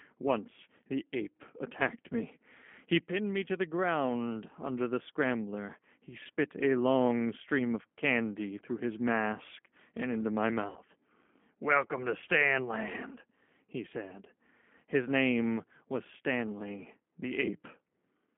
Once the ape attacked me. He pinned me to the ground under the scrambler. He spit a long stream of candy through his mask and into my mouth. Welcome to Stanland, he said. His name was Stanley the Ape.